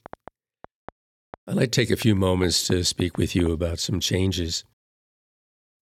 I'd like to take a few moments to speak with you about some changes.